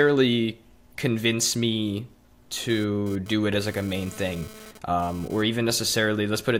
necessarily convince me to do it as like a main thing um, or even necessarily let's put it